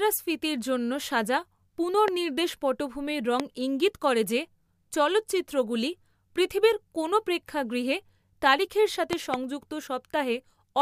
মুদ্রাস্ফীতির জন্য সাজা পুনর্নির্দেশ পটভূমির রং ঈঙ্গিত করে যে চলচ্চিত্রগুলি পৃথিবীর কোনও প্রেক্ষাগৃহে তারিখের সাথে সংযুক্ত সপ্তাহে